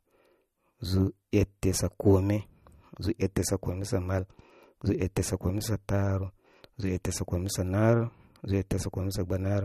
ʒùù ete sa kome. Zùù ete sa kome sa taaru, ʒùù ete sa kome sa naarək, ʒùù ete sa